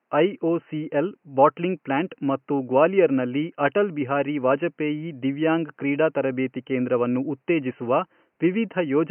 IOCL bottling plant ಮತ್ತು ಗ್ವಾಲಿಯರ್ನಲ್ಲಿ ಅಟಲ್ ಬಿಹಾರಿ ವಾಜಪೇಯಿ ದಿವ್ಯಾಂಗ್ ಕ್ರೀಡಾ ತರಬೇತಿ ಕೇಂದ್ರವನ್ನು ಉತ್ತೇಜಿಸುವ ವಿವಿಧ